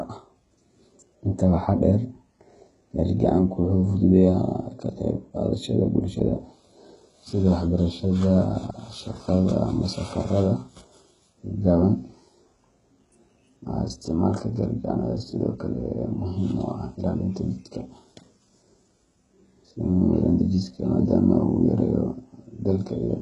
ah. Intaa waxaa dheer, gaadhi-gacanku wuxuu fududeeyaa ka qayb qaadashada bulshada, sida waxbarashada, shaqada, ama safarada gaagaaban. Isticmaalka gaadhi-gacan ayaa sidoo kale muhiim u ah ilaalinta jidhka, maadaama uu yareeyo daalka iyo